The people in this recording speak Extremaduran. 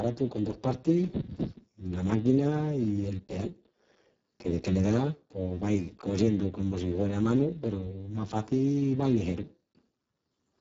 aparatu con dos partis, la máquina i el peal que, deque le das, pos vai cosiendu comu si huera a manu peru más faci i más ligeru.